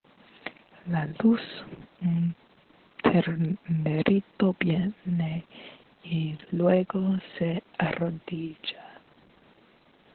La luz; un ternerito viene, y luego se arrodilla.